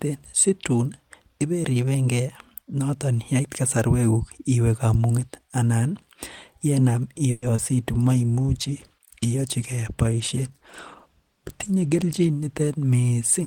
sitin ih I eri enge yoton yaait kasarwekuk iwe kamung'et anan ih iositi maimuchi iachike boisiet. Tinye kelchin nitet missing